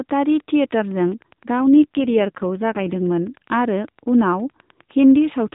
भारतारि थिएटारजों गावनि केरियारखौ जागायदोंमोन आरो उनाव हिन्दी